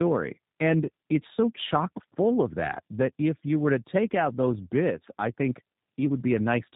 story. And it's so chock full of that that if you were to take out those bits, I think it would be a nice